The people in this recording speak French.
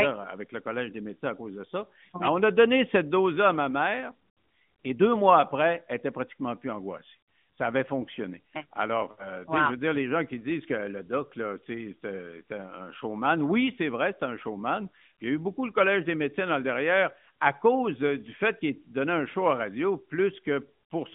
misère avec le collège des médecins à cause de ça. Ben, on a donné cette dose-là à ma mère, et deux mois après, elle était pratiquement plus angoissée ça avait fonctionné. Alors, euh, tu sais, je veux dire, les gens qui disent que le doc, là, tu sais, euh, c'est un showman, oui, c'est vrai, c'est un showman. Puis il y a eu beaucoup le Collège des médecins dans le derrière à cause euh, du fait qu'il donnait un show à radio plus que pour